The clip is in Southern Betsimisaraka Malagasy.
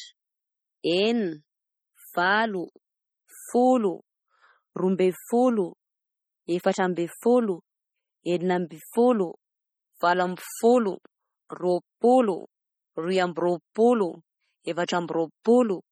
enina, valo, folo, roa amby folo, efatra amby folo, enina amby folo, valo amby folo, rôpolo, roy amby rôpolo, efatra amby rôpolo,